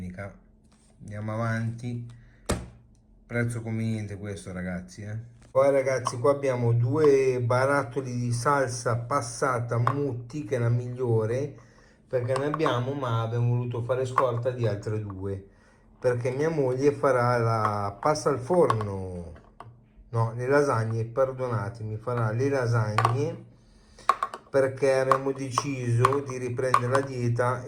igienica andiamo avanti prezzo conveniente questo ragazzi eh. poi ragazzi qua abbiamo due barattoli di salsa passata mutti che è la migliore perché ne abbiamo ma abbiamo voluto fare scorta di altre due perché mia moglie farà la pasta al forno no le lasagne perdonatemi farà le lasagne perché abbiamo deciso di riprendere la dieta